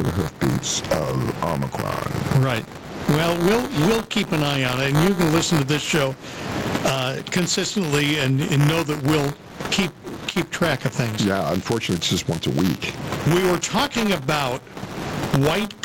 the hoofbeats of Omicron. Right. Well, we'll we'll keep an eye on it, and you can listen to this show uh, consistently and, and know that we'll keep keep track of things. Yeah, unfortunately, it's just once a week. We were talking about white